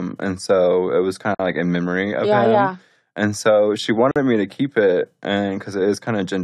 and so it was kind of like in memory of yeah, him. Yeah. And so she wanted me to keep it, and because it is kind of gender